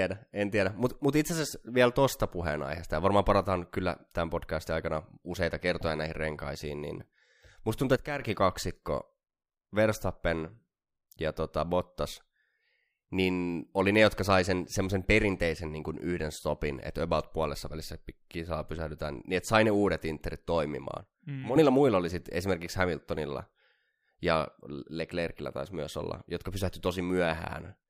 tiedä, en tiedä. Mutta mut itse asiassa vielä tuosta puheenaiheesta, ja varmaan parataan kyllä tämän podcastin aikana useita kertoja näihin renkaisiin, niin musta tuntuu, että kärkikaksikko, Verstappen ja tota Bottas, niin oli ne, jotka sai sen semmoisen perinteisen niin kuin yhden stopin, että about puolessa välissä kisaa pysähdytään, niin että sai ne uudet interit toimimaan. Mm. Monilla muilla oli sitten esimerkiksi Hamiltonilla ja Leclercillä taisi myös olla, jotka pysähtyi tosi myöhään,